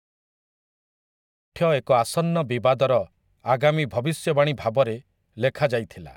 ତଥାପି, ଏହି ପାଠ୍ୟ ଏକ ଆସନ୍ନ ବିବାଦର ଆଗାମୀ ଭବିଷ୍ୟବାଣୀ ଭାବରେ ଲେଖାଯାଇଥିଲା ।